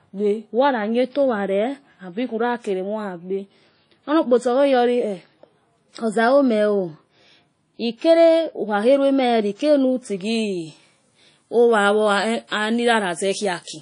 gbe urarayetoware abi kura kere muragbe onokposo okheyori eh ozawo meo ikere ukhakheruemeyara ikere nutigi owa wowo anirarazekhi aki